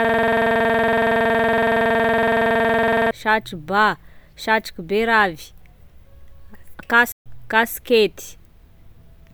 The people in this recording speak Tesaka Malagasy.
Karazana satro-ba, satroky beravy, kasi- kasikety